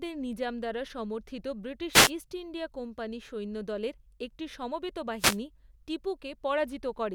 নিজাম দ্বারা সমর্থিত British East India company সৈন্যদলের একটি সমবেত বাহিনী টিপুকে পরাজিত করে।